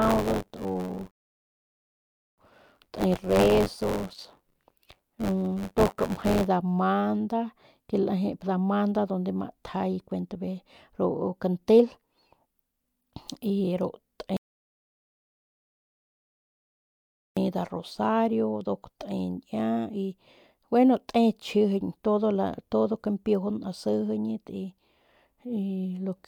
ntaudat o te resos nduk mje nda manda lejep nda manda pik ma tjay kuent ru kantel y ru te nda rosario nduk te ña y gueno te chjijiñ todo kampiujun asijiñat y y lo